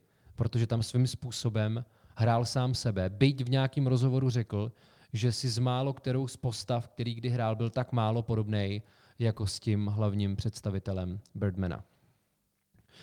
protože tam svým způsobem hrál sám sebe. Byť v nějakém rozhovoru řekl, že si z málo kterou z postav, který kdy hrál, byl tak málo podobný jako s tím hlavním představitelem Birdmana.